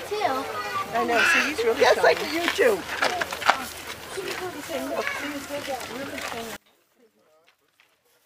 too. I know, see, he's really That's like you too.